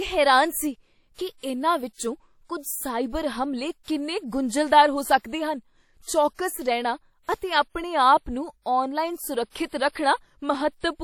ਹੈਰਾਨ ਸੀ ਕੀ ਇਨ੍ਹਾਂ ਵਿੱਚੋਂ ਕੁੱਝ ਸਾਈਬਰ ਹਮਲੇ ਕਿੰਨੇ ਗੁੰਝਲਦਾਰ ਹੋ ਸਕਦੇ ਹਨ। ਚੌਕਸ ਰਹਿਣਾ ਅਤੇ ਆਪਣੇ ਆਪ ਨੂੰ ਆਨਲਾਈਨ ਸੁਰੱਖਿਅਤ ਰੱਖਣਾ ਮਹੱਤਵਪੂਰਨ